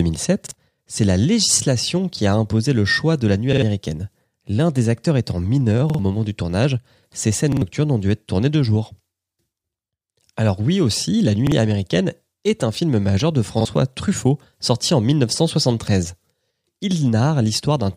2007, c'est la législation qui a imposé le choix de la nuit américaine l'un des acteurs étant mineur au moment du tournage, ces scènes nocturnes ont dû être tournées de jour. Alors oui aussi, La Nuit américaine est un film majeur de François Truffaut, sorti en 1973. Il narre l'histoire d'un